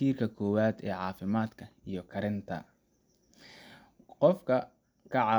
tiirka koowaad ee caafimaadka iyo karinta . Qofka ka